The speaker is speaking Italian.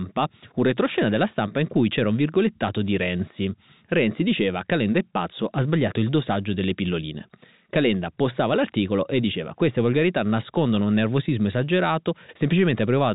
un retroscena della stampa in cui c'era un virgolettato di Renzi. Renzi diceva Calenda è pazzo, ha sbagliato il dosaggio delle pilloline. Calenda postava l'articolo e diceva queste volgarità nascondono un nervosismo esagerato, semplicemente ha provato